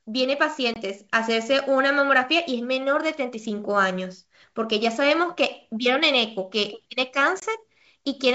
viene pacientes a hacerse una mamografía y es menor de 35 años, porque ya sabemos que vieron en eco que tiene cáncer y quieren